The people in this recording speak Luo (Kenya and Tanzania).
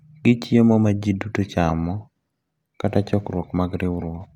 Gi chiemo ma ji duto chamo kata chokruok mag riwruok.